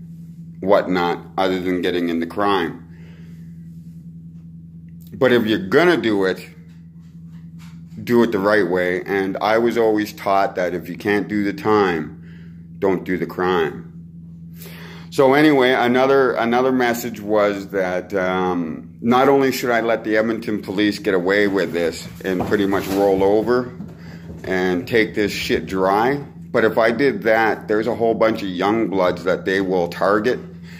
whatnot other than getting into crime. But if you're gonna do it, do it the right way. And I was always taught that if you can't do the time, don't do the crime. So anyway, another another message was that um, not only should I let the Edmonton police get away with this and pretty much roll over and take this shit dry, but if I did that, there's a whole bunch of young bloods that they will target